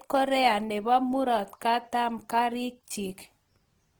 Korea nebo murotakatam kariik chiik